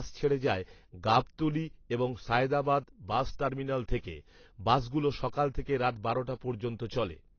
ছেড়ে যায় গাবতলী এবং সায়েদাবাদ বাস টার্মিনাল থেকে৷বাস গুলো সকাল থেকে রাত বারোটা পর্যন্ত চলে।